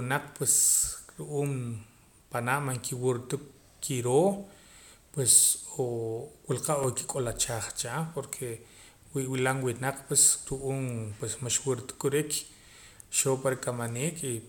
winaq pues ru'uum panaa' man ki'wura ta kiroo pues wila qa' n'oo kik'uluchaj cha porque wi'lam wunaq pues ru'uum pues max xwuru ta kurik xoo pan rikamaniik y